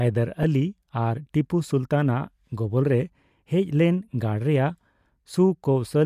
ᱦᱟᱭᱫᱟᱨ ᱟᱞᱤ ᱟᱨ ᱴᱤᱯᱩ ᱥᱟᱩᱞᱛᱟᱱ ᱟᱜ ᱜᱚᱵᱚᱞᱨᱮ ᱦᱮᱡ ᱞᱮᱱ ᱜᱟᱲ ᱨᱮᱭᱟᱜ ᱥᱩᱠᱳᱣᱥᱚᱞᱤ